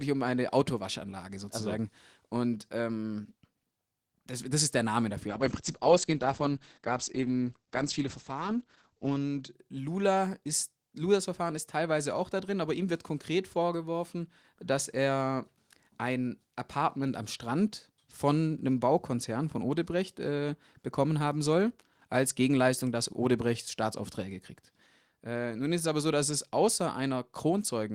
um eine Autowaschanlage sozusagen. Also. Und ähm, das, das ist der Name dafür. Aber im Prinzip ausgehend davon gab es eben ganz viele Verfahren und Lula ist, Lulas Verfahren ist teilweise auch da drin, aber ihm wird konkret vorgeworfen, dass er ein Apartment am Strand von einem Baukonzern von Odebrecht äh, bekommen haben soll, als Gegenleistung, dass Odebrecht Staatsaufträge kriegt. Äh, nun ist es aber so, dass es außer einer Kronzeugenaussage